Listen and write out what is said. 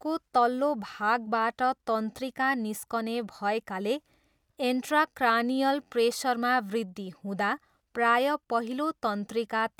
तल्लो भागबाट तन्त्रिका निस्कने भएकाले इन्ट्राक्रानियल प्रेसरमा वृद्धि हुँदा प्रायः पहिलो तन्त्रिका